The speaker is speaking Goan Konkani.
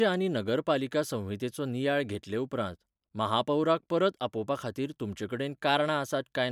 आनी नगरपालिका संहितेचो नियाळ घेतले उपरांत, म्हापौराक परत आपोवपाखातीर तुमचे कडेन कारणां आसात काय